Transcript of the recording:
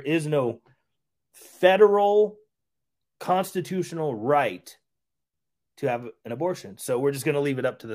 is no federal constitutional right to have an abortion. So we're just going to leave it up to the